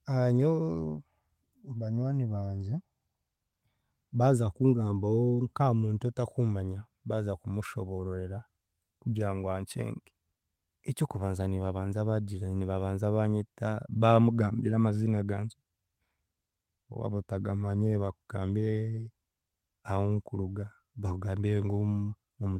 nyowe banywani bangye baaza kungambaho nka muntu otakuumanya, baaza kumushoboororera kugira ngu ankyenge, eky’okubanza nibabanza baagira nibabanza baanyeta, baamugambira amaziina gangye, waaba otagamanyire bakugambire ahunkuruga, baakugambire ngu